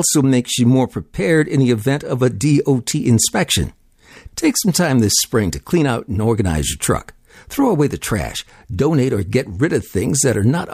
also makes you more prepared in the event of a DOT inspection. Take some time this spring to clean out and organize your truck. Throw away the trash, donate or get rid of things that are not